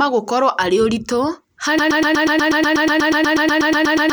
gũkorwo arĩ ũritũ harĩ mwĩrĩ